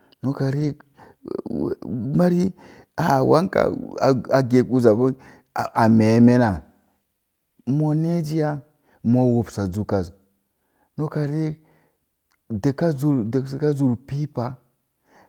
noka riik mari wanka a gəg wuza a mee men amo neziya mo woms sa zuk as dəka zur dəsəka zur pipa